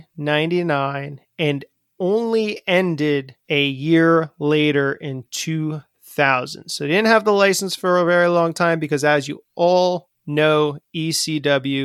1999 and only ended a year later in 2000. So they didn't have the license for a very long time because, as you all know, ECW